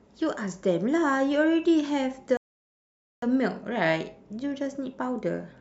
you ask them lah you already have the milk right you just need powder